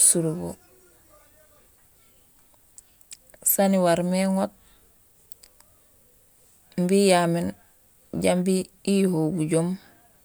surubo. Saan iwarmé iŋoot imbi iyaméén jambi iyuhohul bujoom